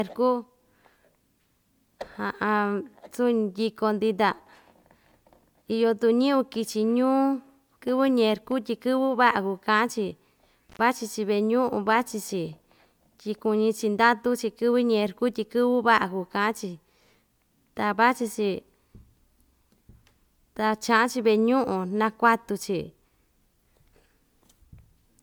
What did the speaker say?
ñerku suu‑ñi ndyiko‑ndi ta iyo tuku ñɨvɨ kichi ñuu kɨvɨ nerku tyi kɨvɨ va'a kuu ka'an‑chi vachi‑chi ve'e ñu'un vachi‑chi tyi kuñi‑chi ndatu‑chi kɨvɨ nerku tyi kɨvɨ va'a kuu ka'an‑chi ta vachi‑chi ta cha'an‑chi ve'e ñu'un nakuatu‑chi.